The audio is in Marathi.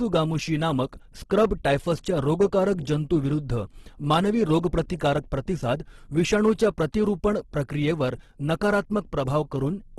सुत्सुगामुशी नामक स्क्रब टायफसच्या रोगकारक जंतू विरुद्ध मानवी रोगप्रतिकारक प्रतिसाद, विषाणूच्या प्रतीरुपण प्रक्रियेवर नकारात्मक प्रभाव करून